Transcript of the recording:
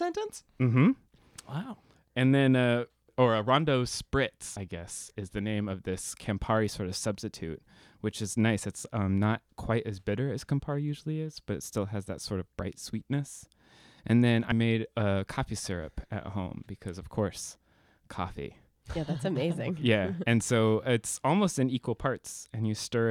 sentence? Mm-hmm. Wow. And then, uh, or a Rondo Spritz, I guess, is the name of this Campari sort of substitute, which is nice. It's um, not quite as bitter as Campari usually is, but it still has that sort of bright sweetness. And then I made a uh, coffee syrup at home because, of course, coffee. Yeah, that's amazing. yeah, and so it's almost in equal parts, and you stir